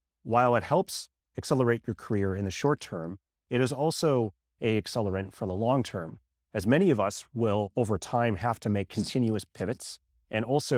while it helps accelerate your career in the short term, it is also a accelerant for the long term. As many of us will over time have to make continuous pivots and also